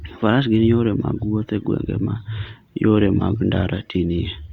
Faras gin yore mag wuoth e gwenge ma yore mag ndara tinie.